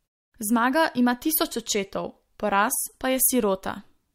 Zmaga ima tisoč očetov, poraz pa je sirota.